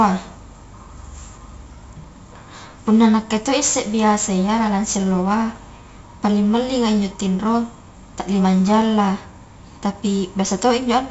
punna nakke to isse biasa iya lalang sialloa paling mallinga injo tinro ta lima jam lah tapi biasa to injo anre